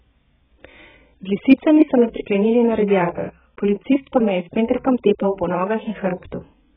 Z lisicami so me priklenili na radiator, policist pa me je s pendrekom tepel po nogah in hrbtu.